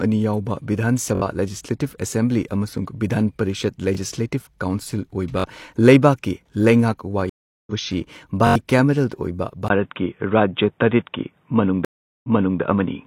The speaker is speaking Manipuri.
ꯑꯅꯤ ꯌꯥꯎꯕ ꯕꯤꯙꯥꯟ ꯁꯚꯥ ꯂꯦꯖꯤꯁꯂꯦꯇꯤꯚ ꯑꯦꯁꯦꯝꯕ꯭ꯂꯤ ꯑꯃꯁꯨꯡ ꯕꯤꯙꯥꯟ ꯄꯔꯤꯁꯗ ꯂꯦꯖꯤꯁꯂꯦꯇꯤꯕ ꯀꯥꯎꯟꯁꯤꯜ ꯑꯣꯏꯕ ꯂꯩꯕꯥꯛꯀꯤ ꯂꯩꯉꯥꯛ ꯋꯥꯌꯦꯜ ꯇꯧꯕꯁꯤ ꯕꯥꯏꯀꯦꯃꯦꯔꯦꯜ ꯑꯣꯏꯕ ꯚꯥꯔꯠꯀꯤ ꯔꯥꯖ꯭ꯌ ꯇꯔꯦꯠꯀꯤ ꯃꯅꯨꯡꯗ ꯑꯃꯅꯤ꯫